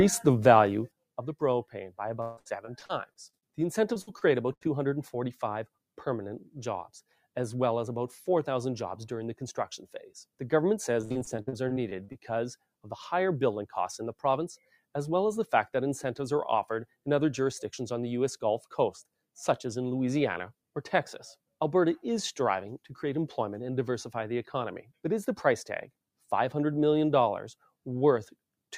the value of the propane by about seven times. The incentives will create about 245 permanent jobs, as well as about 4,000 jobs during the construction phase. The government says the incentives are needed because of the higher building costs in the province, as well as the fact that incentives are offered in other jurisdictions on the U.S. Gulf Coast such as in Louisiana or Texas. Alberta is striving to create employment and diversify the economy, but is the price tag, $500 million, worth